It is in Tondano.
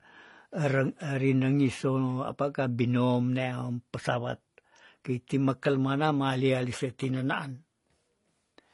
ereng erinengiso apa kabinom neam pesawat, kei timekel mana malia liseti nenaan,